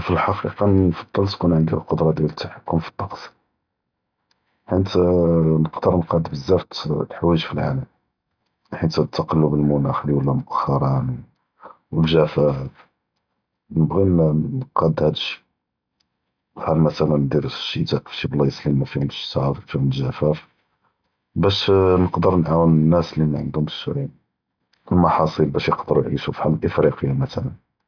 פי אלחקיקה נפדל תכון ענדִי אלקדרא דיאל אלתחכּם פי אלטקס, בחית נקדר נקאנט בזאף דיאל אלחואיג’ פי אלעאלם, בחית אלתקלב אלמנאח לי וללא מואח’רא, ו אלג’פאפ, ו נבגי נקאד האד אלשי, בחאל מת’לא נדיר אלשׁתא פי שי בלאיצ לי מא פיהםש אלשתא לי פיהם אלג’פאפ, באש נקדר נעאונ אלנאס לי מענדהמש אלמחאצ’יל באש יקדרו יעישו בחאל